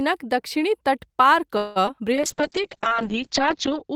चीनक दक्षिणी तट पार कऽ बृहस्पतिक आन्धी चान्चू